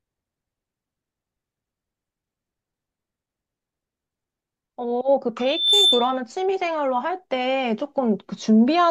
어, 그 베이킹 그러면 취미생활로 할 때 조금 그 준비하는